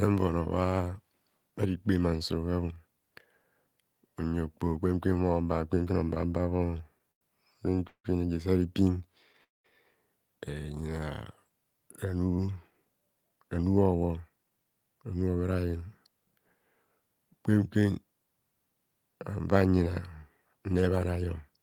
mmanva onor bhaa rikpe mina se ohap unyi okpoho gwen gwen bhoba gwen gwen obababho kwen kwen reje sa rapin mhin yar ranub ranu obho ranu obhorayen kwenkwen fan sanyina nren bhanai